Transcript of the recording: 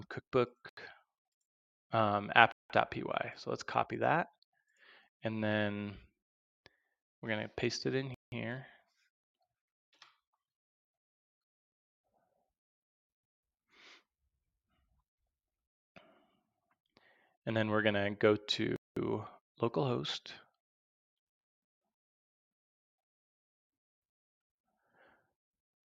cookbook um, app.py. So let's copy that. And then we're going to paste it in here. And then we're going to go to localhost.